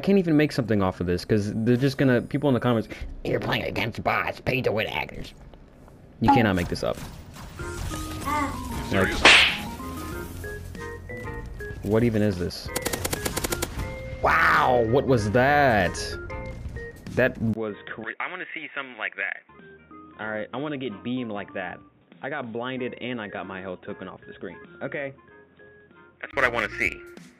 can't even make something off of this because they're just gonna. People in the comments, you're playing against bots, paid to win actors. You cannot make this up. Like, what even is this? Wow, what was that? That was crazy. I want to see something like that. Alright, I want to get beamed like that. I got blinded and I got my health taken off the screen. Okay. That's what I want to see.